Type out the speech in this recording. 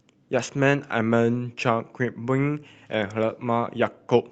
Yusman Aman Chan Kim Boon and Halimah Yacob